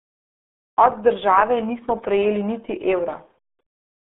Od države nismo prejeli niti evra.